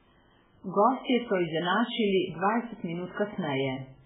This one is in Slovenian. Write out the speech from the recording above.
Gostje so izenačili dvajset minut kasneje.